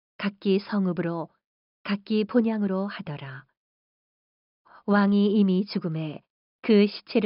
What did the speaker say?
각기 성읍으로 각기 본향으로 하더라. 왕이 이미 죽음에 그 시체를